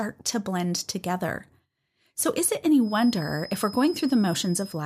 start to blend together. So, is it any wonder if we're going through the motions of